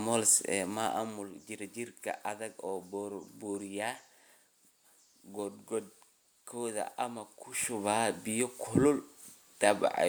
(Moles) Maamul jiirka jiirka adiga oo burburiya godadkooda ama ku shubaya biyo kulul /dabacyo